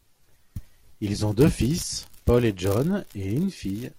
Ils ont deux fils, Paul et John et une fille,